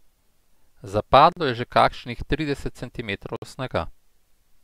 Zapadlo je že kakšnih trideset centimetrov snega.